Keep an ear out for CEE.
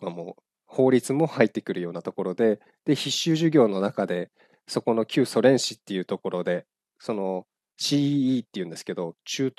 かも法律も入ってくるようなところで、で、必修授業の中で、そこの旧ソ連史っていうところで、その CEE っていうんですけど、中東